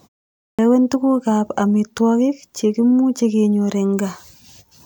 Lewen tuguk ab amitwogik chekimuche kenyor en gaa.